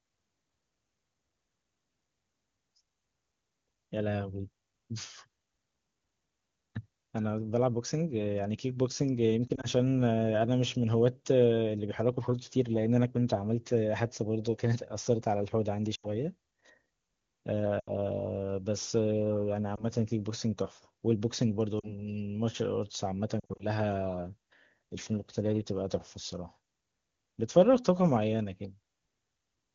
يا لهوي انا بلعب بوكسنج آه، يعني كيك بوكسنج آه، يمكن عشان آه، انا مش من هواة آه، اللي بيحركوا الحوض كتير لان انا كنت عملت آه، حادثه برضه كانت اثرت على الحوض عندي شويه آه بس آه يعني عامة الكيك بوكسنج تحفة والبوكسنج برضو المارشال ارتس عامة كلها الفنون القتالية دي بتبقى تحفة الصراحة بتفرغ طاقة معينة كده